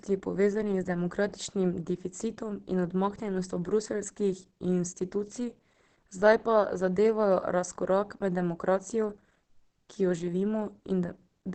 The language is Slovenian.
povezani z demokratičnim deficitom in odmaknjenostjo bruseljskih institucij, zdaj pa zadevajo razkorak med demokracijo, ki jo živimo, in